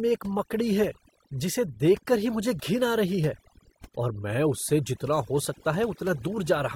में एक मकड़ी है जिसे देख कर ही मुझे घिन आ रही है और मैं उससे जितना हो सकता है उतना दूर जा रहा